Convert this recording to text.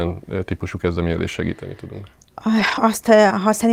ilyen típusú kezdeményezés segíteni tudunk? Ah, azt, eh, ha szerintem